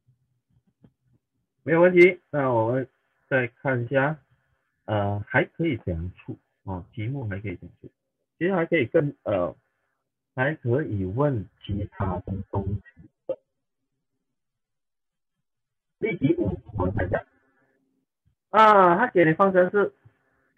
没有问题，那我们再看一下，呃，还可以怎样处？哦，题目还可以解决，其实还可以更呃，还可以问其他的东西的。例题五，我们看一下。啊，他给你方程是